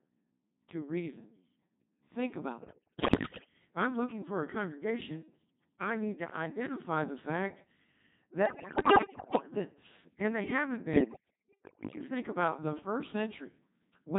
to reason. Think about this. If I'm looking for a congregation, I need to identify the fact that they're not in abundance and they haven't been. Even when you think about the first century,